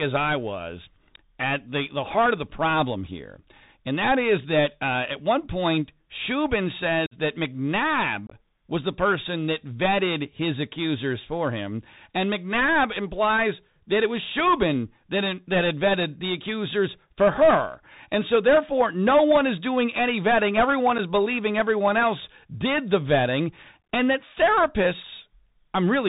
as I was at the, the heart of the problem here? And that is that uh, at one point, Shubin says that McNabb was the person that vetted his accusers for him. And McNabb implies that it was Shubin that, that had vetted the accusers for her. And so, therefore, no one is doing any vetting. Everyone is believing everyone else did the vetting. And that therapists, I'm really